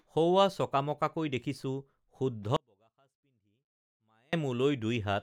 সৌৱা চকামকাকৈ দেখিছো শুদ্ধ মোলৈ দুই হাত